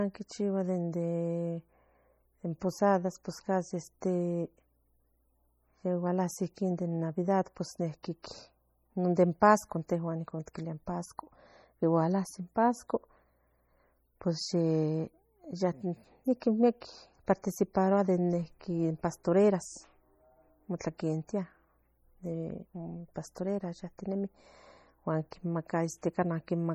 ichigua de pues in posadas de gulasi de navidd non de pazco gualazi pues niqui miek participaría de pastaruelas mokatenkia ma kimaka